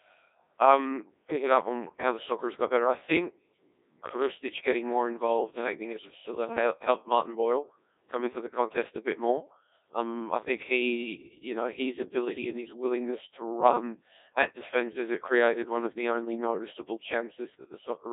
um, pick it up on how the soccer has got better. I think Hrustic getting more involved and acting as a facilitator helped Martin Boyle come into the contest a bit more. Um, I think he, you know, his ability and his willingness to run at defences, it created one of the only noticeable chances that the